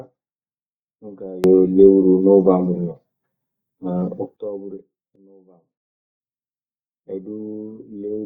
ɗun kaa yo lewru noowambr non, oktoobur e noowambur- duu. Lewru